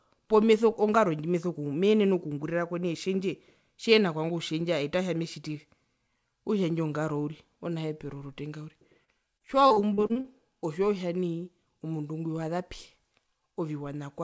poo mesoku poo ngaro ndjimesoku meenene okungurirako nai etjendje tjehena kuvanga okutjendja ataa kutja metjitivi okutja indjo ngaro uriri onahepero rutenga uriri tjiwazumbo otjiwa kutja nai omundu ngwi wazapi oviwana